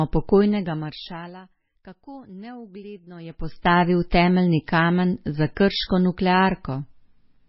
pokojnega maršala, kako neugledno je postavil temeljni kamen za krško nuklearko!